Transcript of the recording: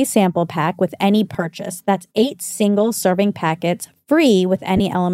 sample pack with any purchase. That's eight single serving packets free with any Element